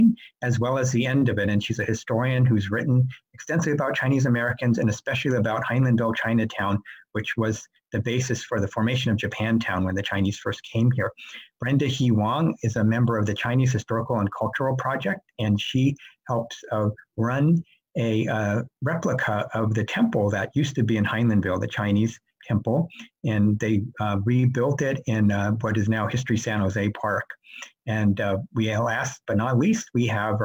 as well as the end of it. And she's a historian who's written extensively about Chinese Americans and especially about Heinlenville Chinatown, which was the basis for the formation of Japantown when the Chinese first came here. Brenda He Wang is a member of the Chinese Historical and Cultural Project, and she helps uh, run a uh, replica of the temple that used to be in Heinlenville, the Chinese temple, and they uh, rebuilt it in uh, what is now History San Jose Park. And uh, we last but not least, we have